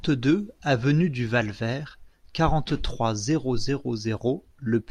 trente-deux avenue du Val Vert, quarante-trois, zéro zéro zéro, Le